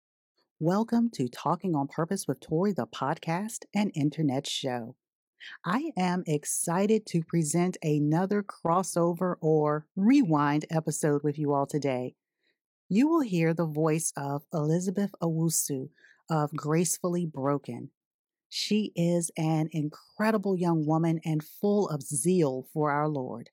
Welcome to Talking on Purpose with Tori, the podcast and internet show. I am excited to present another crossover or rewind episode with you all today. You will hear the voice of Elizabeth Owusu of Gracefully Broken. She is an incredible young woman and full of zeal for our Lord.